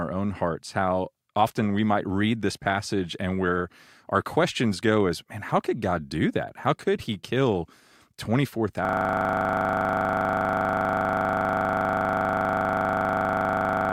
our own hearts how often we might read this passage and where our questions go is, man, how could God do that? How could he kill 24,000